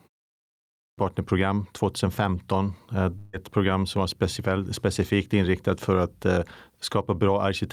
Partner-program 2015. Eh, det ett program som var specifikt, inriktat för att eh, skapa bra